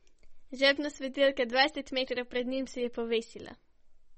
Žepna svetilka dvajset metrov pred njim se je povesila.